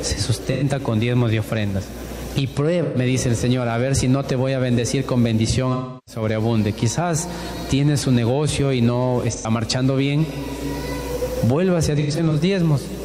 se sustenta con diezmos de ofrendas. Y prueba, me dice el Señor, a ver si no te voy a bendecir con bendición sobreabunde. Quizás tienes un negocio y no está marchando bien. Vuélvase a Dios en los diezmos